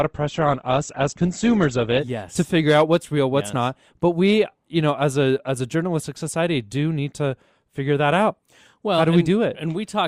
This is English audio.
of pressure on us as consumers of it yes. to figure out what's real what's yes. not but we you know as a as a journalistic society do need to figure that out well how do and, we do it and we talked